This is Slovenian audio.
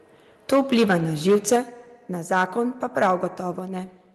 To vpliva na živce, na zakon pa prav gotovo ne.